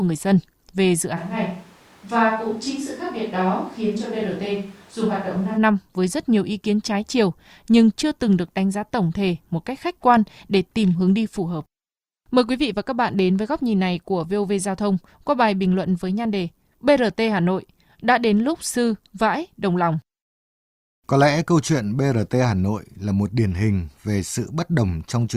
người dân về dự án này và cũng chính sự khác biệt đó khiến cho BRT, dù hoạt động 5 năm với rất nhiều ý kiến trái chiều, nhưng chưa từng được đánh giá tổng thể một cách khách quan để tìm hướng đi phù hợp. Mời quý vị và các bạn đến với góc nhìn này của VOV Giao thông qua bài bình luận với nhan đề BRT Hà Nội đã đến lúc sư vãi đồng lòng. Có lẽ câu chuyện BRT Hà Nội là một điển hình về sự bất đồng trong